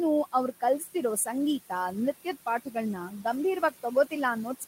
ಅವ್ರ್ ಕಲಿಸ್ತಿರೋ ಸಂಗೀತ, ನೃತ್ಯದ್ ಪಾಠಗಳ್ನ ಗಂಭೀರ್ವಾಗ್ ತಗೊತಿಲ್ಲ ಅನ್ನೋದು